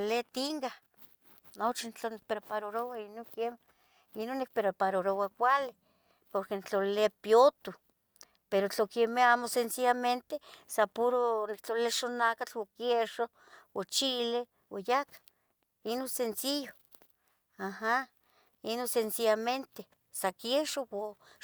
tinga, nuchi nictla nicprepararoua ino quiemah, ino nicprepararoua cuali, porque intlalilia piyutoh, pero tla quemeh amo, sencillamente, san puro nictlalilia xonacatl, ua quiexoh, ua chile, ua yacah, ino sencillo, aha ino sencillamente, san quiexoh ua